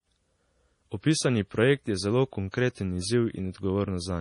Opisani projekt je zelo konkreten izziv in odgovornost